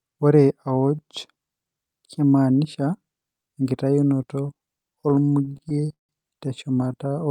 ore aoj na kimanisha enkitayunoto olmugee teshumata